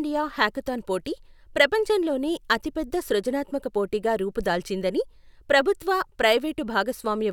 hackathon పోటీ ప్రపంచంలోనే అతిపెద్ద సృజనాత్మక పోటీగా రూపుదాల్చిందని, ప్రభుత్వ, ప్రైవేటు భాగస్వామ్య